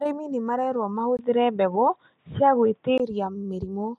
Arĩmi nĩmarerwo mahũthĩre mbegũ ciagwitiria mĩrimũ.